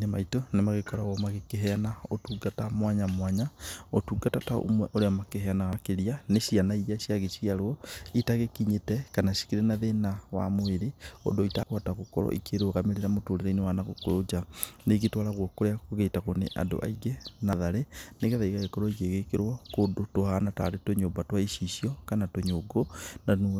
maitũ nĩ magĩkoragwo magĩkĩheana ũtungata mwanya mwanya, ũtungata ta ũmwe ũrĩa makĩheanaga makĩria, nĩ ciana iria cia gĩgiarwo, itagĩkinyĩte kana cikĩrĩ na thĩna wa mwĩrĩ ũndũ itakũhota gũkorwo ikĩĩrũgamĩrĩra mũtũrĩre-inĩ wa nagũkũ nja, nĩ igĩtwaragwo kũrĩa gũgĩĩtagwo nĩ andũ aingĩ natharĩ, nĩgetha igagĩkorwo ĩgĩgĩkĩrwo kũndũ kũhana tarĩ tũnyũmba twa icicio kana tũnyũngũ,